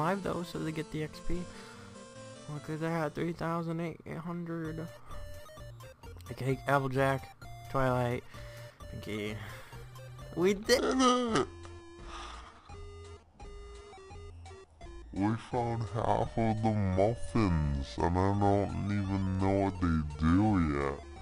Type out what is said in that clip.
alive though so they get the XP. Look at that, 3,800. Okay, Applejack, Twilight, Pinkie. We did it! We found half of the muffins and I don't even know what they do yet.